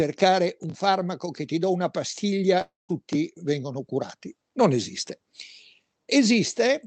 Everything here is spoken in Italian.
cercare un farmaco che ti do una pastiglia tutti vengono curati non esiste. Esiste